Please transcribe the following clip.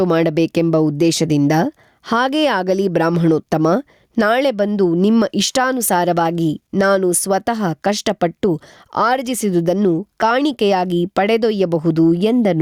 ಉಂಟುಮಾಡಬೇಕೇಂಬ ಉದ್ದೇಶದಿಂದ ಹಾಗೇ ಆಗಲಿ ಬ್ರಾಹ್ಮಣೋತ್ತಮಾ ನಾಳೆ ಬಂದು ನಿಮ್ಮ ಇಷ್ಟಾನುಸಾರವಾಗಿ ನಾನು ಸ್ವತಃ ಕಷ್ಟಪಟ್ಟು ಆರ್ಜಿಸಿದುದನ್ನು ಕಾಣಿಕೆಯಾಗಿ ಪಡೆದೊಯ್ಯಬಹುದು ಎಂದನು